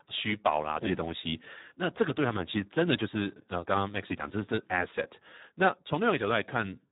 虚宝啦这些东西。那这个对他们其实真的就是呃，刚刚 Max 讲这是 asset。那从另外一个角度来看，